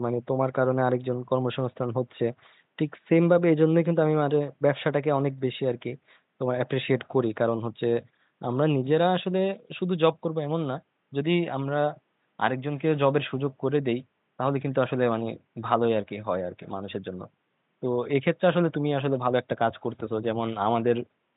মানে তোমার কারণে আরেকজন কর্মসংস্থান হচ্ছে ঠিক সেম ভাবে এই জন্য কিন্তু আমি মানে ব্যবসাটাকে অনেক বেশি আর কি তোমার অ্যাপ্রিসিয়েট করি কারণ হচ্ছে আমরা নিজেরা আসলে শুধু জব করব এমন না যদি আমরা আরেকজনকে জবের সুযোগ করে দেই তাহলে কিন্তু আসলে মানে ভালোই আর কি হয় আর কি মানুষের জন্য তো এক্ষেত্রে আসলে তুমি আসলে ভালো একটা কাজ করতেছো যেমন